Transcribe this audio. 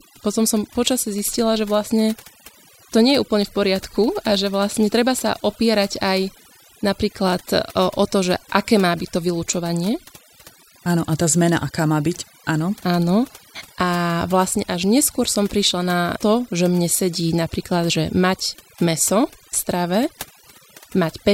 potom som počasie zistila, že vlastne to nie je úplne v poriadku a že vlastne treba sa opierať aj napríklad o, e, o to, že aké má byť to vylúčovanie. Áno, a tá zmena, aká má byť, áno. Áno. A vlastne až neskôr som prišla na to, že mne sedí napríklad, že mať meso v strave, mať